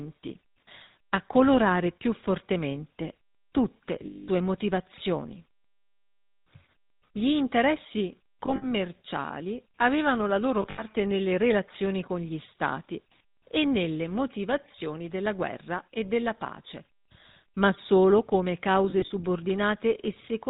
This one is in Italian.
a colorare più fortemente tutte le sue motivazioni. Gli interessi commerciali avevano la loro parte nelle relazioni con gli Stati e nelle motivazioni della guerra e della pace, ma solo come cause subordinate e